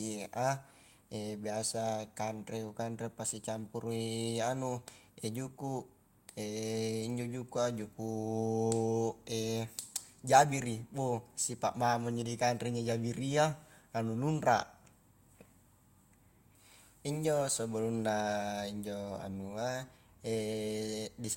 a biasa kanre kukanre kupasi campuru i anu juku, injo jukua juku jabiri boh sipa mami injo dikanre jabiria ka anu lunra, injo sebelumna injo anua